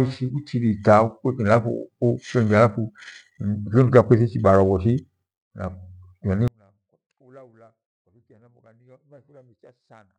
uchirika halafu mbethakwe tichi barwa bhoshi kwaulaula kirabhia hena mbogha nimafura mecha thana